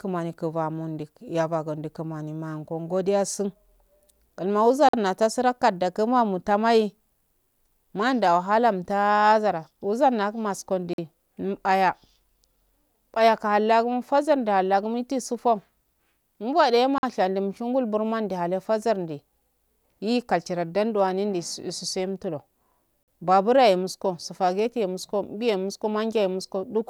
kumanima gon godiyasun galma wuzun natasarakad da kumama matalin mand wahalanta ta zara wuzan nagaskode mbaya bayi ka hallagomo fazanda hallagumo nitisuto nuode mashamu msungal barmaye ndahe fazalnde yi kalcharal danda hanende isu suwen tudo babr yahe musko sufageti ye muko mbiye musko manjaje musko